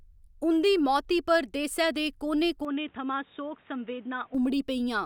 उं'दी मौती पर देसै दे कोने कोने थमां सोग संवेदनां उमड़ी पेइयां।